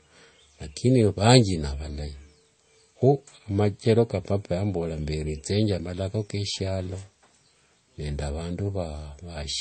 lakini vanjii navalai kho machero ka papa yamborera mbu erichenge malako keshialo nde avandu